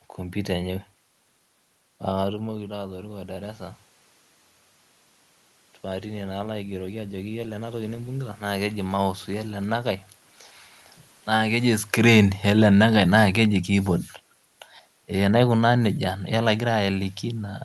computer enye. paa katumok naa atoriko darasa paa tine taa alo aigeroki ajo yiolo ena toki nimbungita naa keji mouse, yiolo enankae naa keji screen, yiolo enankae naa keji keyboard[s]naikunaa nejia .Ore agira aliki